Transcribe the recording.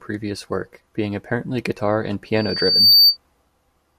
previous work, being apparently guitar-and piano-driven.